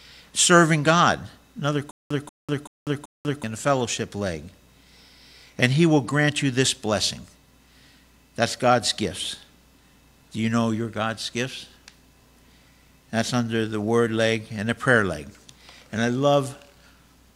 Serving God, another and the fellowship leg. And he will grant you this blessing. That's God's gifts. Do you know your God's gifts? That's under the word leg and the prayer leg. And I love